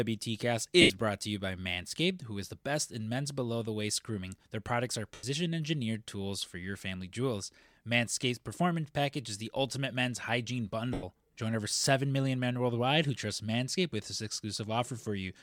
PWT cast is brought to you by Manscaped, who is the best in men's below the waist grooming. Their products are precision engineered tools for your family jewels. Manscaped's performance package is the ultimate men's hygiene bundle. Join over 7 million men worldwide who trust Manscaped with this exclusive offer for you